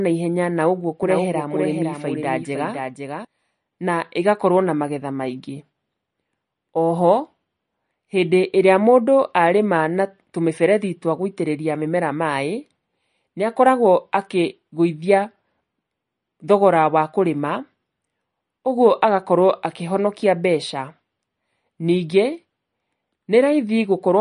naihenya na ũguo kũrehera mũrĩmi bainda njega, na ĩgakorwo na magetha maingĩ. Oho, hĩndĩ ĩrĩa mũndũ arĩma na tũmĩberethi twa gũitĩrĩria mĩmera maĩ, nĩ akoragwo akĩgũithia thogora wa kũrĩma, ũguo agakorwo akĩhonokia mbeca. Ningĩ nĩ raithi gũkorwo